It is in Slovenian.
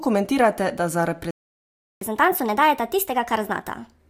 komentirate, da za reprezentanco ne dajeta tistega, kar znata?